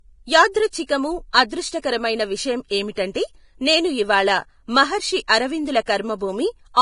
యాదృఛ్ఛికమూ, అదృష్టకరమైన విషయం ఏమిటంటే నేను ఇవాళ మహర్షి అరవిందుల కర్మభూమి